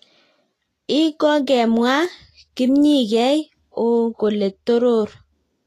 I kongemwa kipnyigei o kole toror